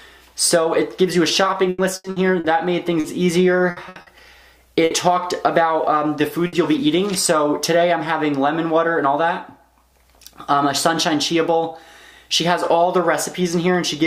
So it gives you a shopping list in here. That made things easier. It talked about um, the foods you'll be eating. So today I'm having lemon water and all that. Um, a sunshine chia bowl. She has all the recipes in here and she